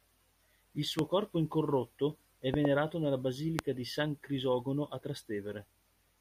Il suo corpo incorrotto è venerato nella basilica di San Crisogono a Trastevere.